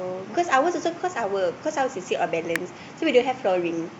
because ours also cause our cause ours sit on balance so we don't have flowering